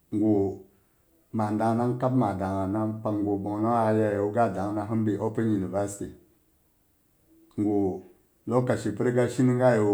gu ma dangnag keb ma daang'nawu gu ɓongnonghak yayewu ga dangna hin bi open university ki gu lokaci pi riga shingaye wu